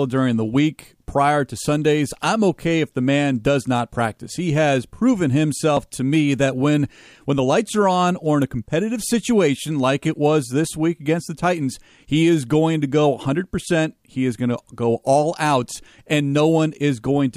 during the week prior to Sundays, I'm okay if the man does not practice. He has proven himself to me that when when the lights are on or in a competitive situation like it was this week against the Titans, he is going to go 100%. He is going to go all out, and no one is going to